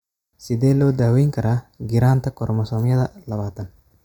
Sidee loo daweyn karaa giraanta koromosoomyada labatan?